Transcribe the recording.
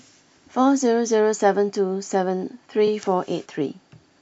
four zero zero seven two seven three four eight three